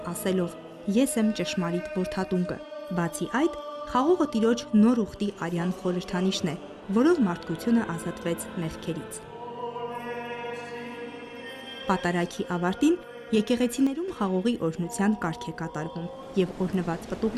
ասելով. Ես եմ ճշմարիտ ворթատունկը։ Բացի այդ, խաղողը տիրոջ նոր ուխտի արյան խորհրդանիշն է, որով մարդկությունը ազատվեց մեղքերից։ Պատարակի ավարտին Եկեղեցիներում խաղողի օրհնության կարգ է կատարվում եւ օրհնված պտուղները